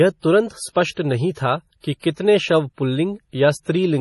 यह तुरंत स्पष्ट नहीं था कि कितने शव पुल्लिंग या स्त्रीलिंग